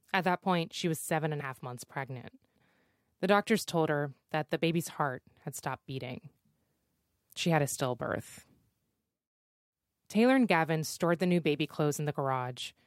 At that point, she was seven and half months pregnant. The doctors told her that the baby's heart had stopped beating. She had a stillbirth Taylor and Gavin stored the new baby clothes in the garage